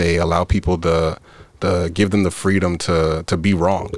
say, allow people the the give them the freedom to to be wrong